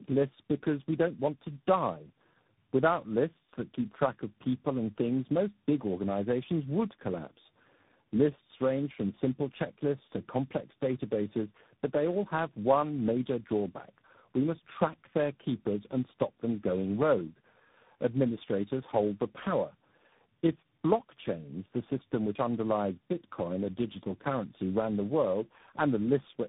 lists because we don't want to die. Without lists that keep track of people and things, most big organizations would collapse. Lists range from simple checklists to complex databases, but they all have one major drawback. We must track their keepers and stop them going rogue. Administrators hold the power. If blockchains, the system which underlies Bitcoin, a digital currency, ran the world, and the lists were